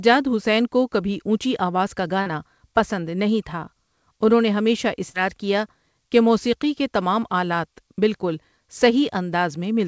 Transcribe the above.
سجاد حسین کو کبھی اونچی آواز کا گانا پسند نہیں تھا انہوں نے ہمیشہ اصرار کیا کہ موسیقی کے تمام آلات بالکل صحیح انداز میں